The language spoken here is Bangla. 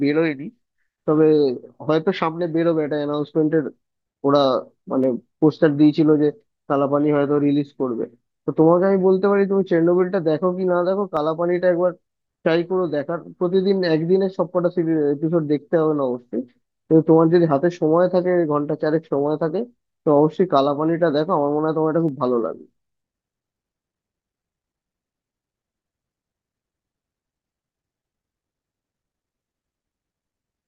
বেরোয়নি তবে হয়তো সামনে বেরোবে এটা অ্যানাউন্সমেন্টের ওরা মানে পোস্টার দিয়েছিল যে কালাপানি হয়তো রিলিজ করবে তো তোমাকে আমি বলতে পারি তুমি চেরনোবিলটা দেখো কি না দেখো কালাপানিটা একবার ট্রাই করো দেখার প্রতিদিন একদিনে সবকটা এপিসোড দেখতে হবে না অবশ্যই তো তোমার যদি হাতে সময় থাকে ঘন্টা চারেক সময় থাকে তো অবশ্যই কালাপানিটা দেখো আমার মনে হয় তোমার এটা খুব ভালো লাগবে